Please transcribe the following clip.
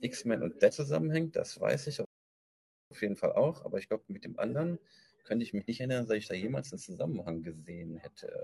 X-Men und zusammenhängt, das weiß ich auf jeden Fall auch, aber ich glaube, mit dem anderen könnte ich mich nicht erinnern, dass ich da jemals einen Zusammenhang gesehen hätte.